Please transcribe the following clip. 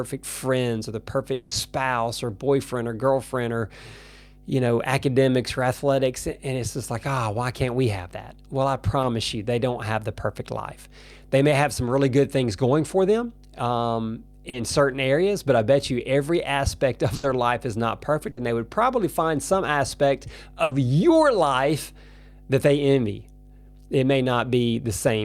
perfect friends or the perfect spouse or boyfriend or girlfriend or, you know, academics or athletics. And it's just like, ah, oh, why can't we have that? Well, I promise you, they don't have the perfect life. They may have some really good things going for them. Um, in certain areas, but I bet you every aspect of their life is not perfect, and they would probably find some aspect of your life that they envy. It may not be the same